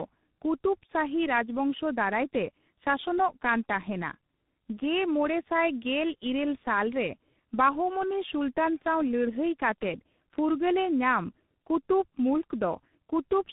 ᱠᱩᱛᱩᱵ ᱥᱟᱦᱤ ᱨᱟᱡᱽᱵᱚᱝᱥᱚ ᱫᱟᱨᱟᱭᱛᱮ ᱥᱟᱥᱚᱱᱚᱜ ᱠᱟᱱ ᱛᱟᱦᱮᱱᱟ, ᱑᱕᱑᱘ ᱥᱟᱞ ᱨᱮ ᱵᱟᱦᱚᱢᱚᱱᱤ ᱥᱩᱞᱛᱟᱱ ᱥᱟᱶ ᱞᱟᱹᱲᱦᱟᱹᱭ ᱠᱟᱛᱮᱫ ᱯᱷᱩᱨᱜᱟᱹᱞᱮ ᱧᱟᱢ ᱠᱩᱛᱩᱵ ᱢᱩᱞᱠ ᱫᱚ ᱠᱩᱛᱩᱵ